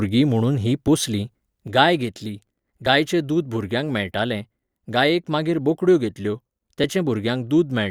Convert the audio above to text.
भुरगीं म्हुणून हीं पोंसलीं, गाय घेतली, गायचें दूद भुरग्यांक मेळटालें, गायेंक मागीर बोकड्यो घेतल्यो, तेंचें भुरग्यांक दूद